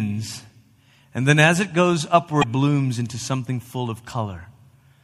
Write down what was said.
begins. And then as it goes upward, it blooms into something full of color.